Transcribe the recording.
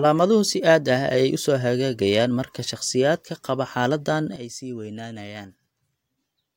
Calaamaduhu si aad ah ayey u soo hagaagayaan marka shakhsiyaadka qaba xaaladdan ay sii weynaanayaan.